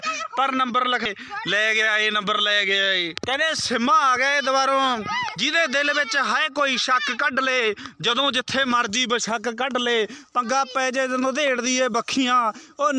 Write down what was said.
ਪਰ ਨੰਬਰ ਲਖੇ ਲੈ ਗਿਆ ਏ ਨੰਬਰ ਲੈ ਗਿਆ ਏ ਕਹਿੰਦੇ ਸਿਮਾ ਆ ਗਿਆ ਏ ਦਵਾਰੋਂ ਜਿਹਦੇ ਦਿਲ ਵਿੱਚ ਹਾਏ ਕੋਈ ਸ਼ੱਕ ਕੱਢ ਲੇ ਜਦੋਂ ਜਿੱਥੇ ਮਰਜੀ ਬਸ਼ੱਕ ਕੱਢ ਲੇ ਪੰਗਾ ਪੈ ਜੇ ਜਦੋਂ ਢੇੜਦੀ ਏ ਬੱਖੀਆਂ ਉਹ